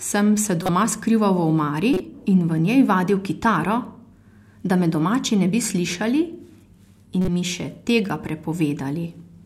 sem se doma skrival v omari in v njej vadil kitaro, da me domači ne bi slišali in mi še tega prepovedali.